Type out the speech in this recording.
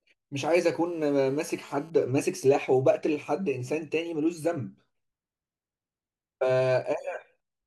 مش عايز اكون ماسك حد ماسك سلاح وبقتل حد انسان تاني ملوش ذنب ف